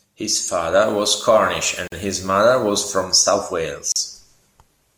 His father was Cornish and his mother was from South Wales.